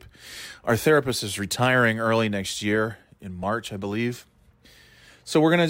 Our therapist is retiring early next year in March, I believe. So we're gonna